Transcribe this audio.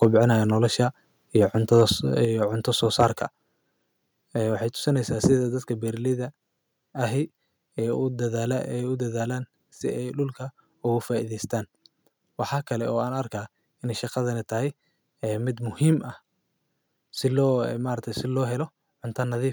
qabceynayo nolosha iyo cunto cusub iyo cunto soo saarka ah. Waxay uusanayso asida dadka Berlidaha ahi ay uu dadadaan ay u dadalaan si ay dhulka ugu faa'iidaystaan. Waxaa kale oo aan arkay inay shaqadana tahay ah mid muhiim ah. Sidoo ah maalinta si loo helo cunto nadiif